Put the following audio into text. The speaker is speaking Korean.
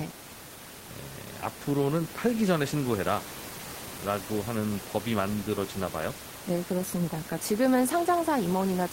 네. 에, 앞으로는 팔기 전에 신고해라. 라고 하는 법이 만들어지나 봐요. 네, 그렇습니다. 그러니까 지금은 상장사 임원이나